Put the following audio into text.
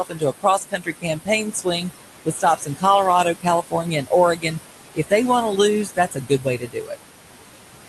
into a cross country campaign swing with stops in Colorado, California, and Oregon. If they want to lose, that's a good way to do it.